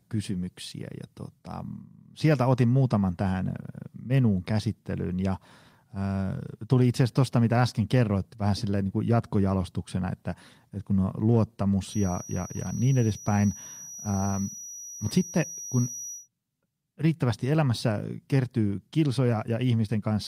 kysymyksiä. Ja tota, sieltä otin muutaman tähän menuun käsittelyyn ja äh, tuli itse asiassa tuosta, mitä äsken kerroit, vähän silleen niin kuin jatkojalostuksena, että, että kun on luottamus ja, ja, ja niin edespäin. Ähm, Mutta sitten kun riittävästi elämässä kertyy kilsoja ja ihmisten kanssa